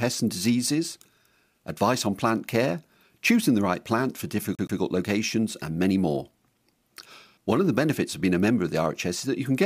pests and diseases, advice on plant care, choosing the right plant for difficult locations, and many more. One of the benefits of being a member of the RHS is that you can get